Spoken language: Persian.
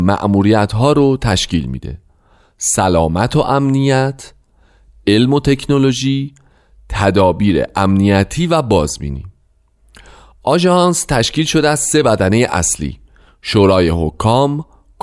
معموریت ها رو تشکیل میده سلامت و امنیت علم و تکنولوژی تدابیر امنیتی و بازبینی آژانس تشکیل شده از سه بدنه اصلی شورای حکام،